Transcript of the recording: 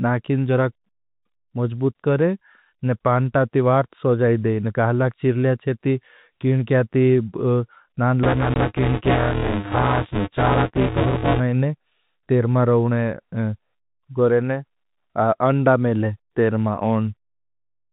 मजबूत करें ने पांटा ती बनावे। कहलाग चिरलया चे ती नानला नानला किन किया ने घास ने चार ती घोर बनावे। करें तेर मा घोसलू मजबूत करें ने पांटा ती बनावे।